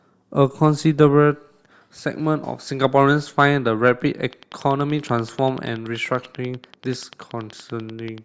a considerable segment of Singaporeans find the rapid economic transform and restructuring disconcerting